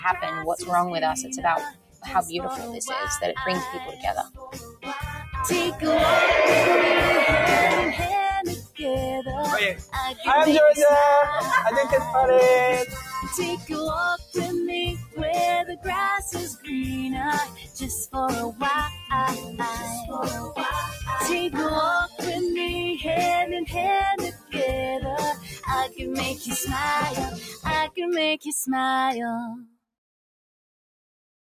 happened, what's wrong with us. It's about how beautiful this is, that it brings people together. think it's Take a walk with me where the grass is greener, just for a while. Just for a while. Take a walk with me, hand in hand together. I can make you smile. I can make you smile.